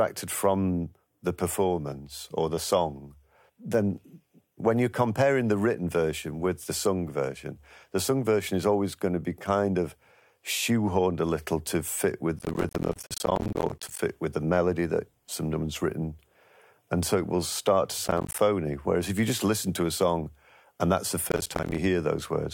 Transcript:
from the performance or the song, then when you're comparing the written version with the sung version, the sung version is always going to be kind of shoehorned a little to fit with the rhythm of the song or to fit with the melody that someone's written. And so it will start to sound phony. Whereas if you just listen to a song and that's the first time you hear those words,